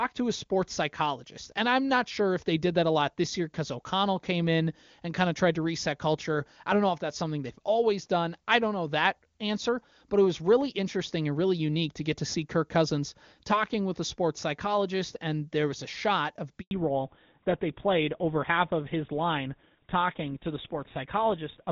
talked to a sports psychologist. And I'm not sure if they did that a lot this year because O'Connell came in and kind of tried to reset culture. I don't know if that's something they've always done. I don't know that answer, but it was really interesting and really unique to get to see Kirk Cousins talking with a sports psychologist. And there was a shot of B roll that they played over half of his line talking to the sports psychologist